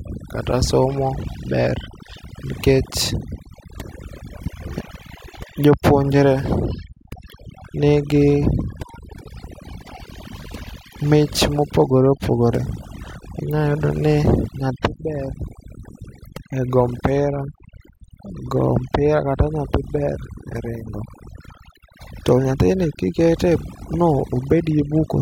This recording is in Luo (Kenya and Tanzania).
kata somo ber nikech jopuonjre nigi mich mopogre opogore inyayudoni nyathi ber e go mpira kata nyathi ber e ringo. To nyathini kiketo no obedie buk